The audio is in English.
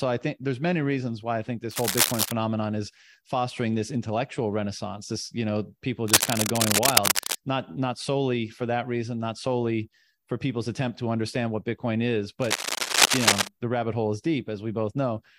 so i think there's many reasons why i think this whole bitcoin phenomenon is fostering this intellectual renaissance this you know people just kind of going wild not not solely for that reason not solely for people's attempt to understand what bitcoin is but you know the rabbit hole is deep as we both know